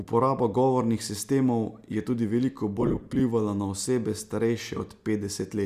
Uporaba govornih sistemov je tudi veliko bolj vplivala na osebe starejše od petdeset